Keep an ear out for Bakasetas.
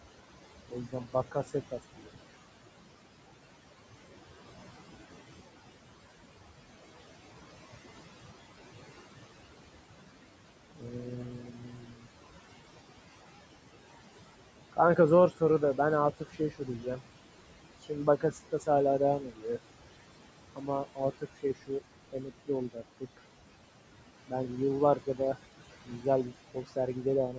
O yüzden Bakasetas diyorum. Ee, kanka zor soru da ben Atıf şey şu diyeceğim. Şimdi Bakasetas hala devam ediyor. Ama Atıf şey şu emekli oldu artık. Bence yıllarca da güzel bir futbol sergiledi